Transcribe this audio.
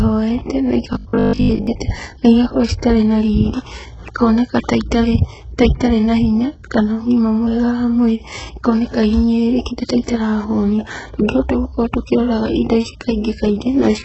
ihohete na igakorwo ihĩnjĩte na igakorwo itarĩ na riri na ikoneka ta itarĩ na hinya, kana ũgima mwega wa mwĩrĩ, ikoneka ihinyĩrĩrĩkite ta itarahũnio, tũngĩhota gũkorwo tũkĩrora indo ici kaingĩ no